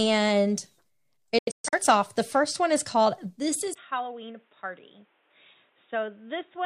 And it starts off, the first one is called This is Halloween Party. So, this one,